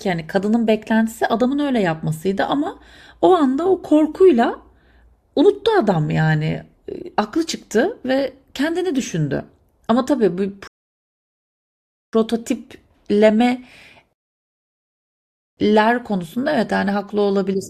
yani kadının beklentisi adamın öyle yapmasıydı ama o anda o korkuyla Unuttu adam yani. E, Aklı çıktı ve kendini düşündü. Ama tabii bu prototiplemeler konusunda evet yani haklı olabilirsin.